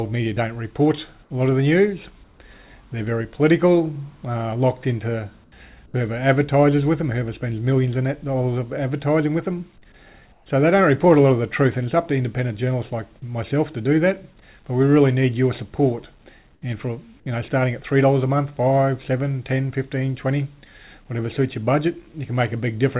old media don't report a lot of the news. They're very political, uh, locked into whoever advertises with them, whoever spends millions of dollars of advertising with them. So they don't report a lot of the truth, and it's up to independent journalists like myself to do that. But we really need your support. And for you know, starting at three dollars a month, five, seven, ten, fifteen, twenty, whatever suits your budget, you can make a big difference.